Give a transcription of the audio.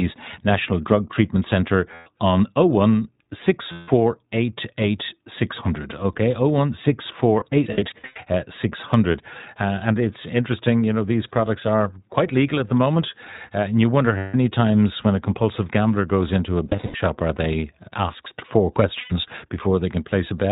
National Drug Treatment Centre on 01 Six four eight eight six hundred. Okay, oh one six four eight eight uh, six hundred. Uh, and it's interesting, you know, these products are quite legal at the moment. Uh, and you wonder many times when a compulsive gambler goes into a betting shop are they asked four questions before they can place a bet